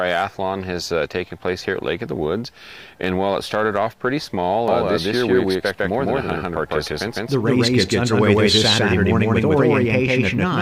triathlon has uh, taken place here at Lake of the Woods. And while it started off pretty small, uh, this year we expect more than 100 participants. The race gets underway this Saturday morning with orientation at 9,